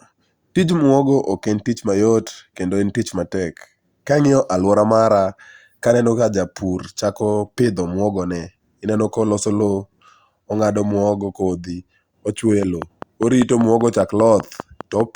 Tij mwogo ok en tich mayot kendo en tich matek. Kang'iyo alwora mara kaneno ka japur chako pidho omwogone, ineno koloso lo, ong'ado mwogo kodhi, ochwoyo e lo, orito mwogo chak loth to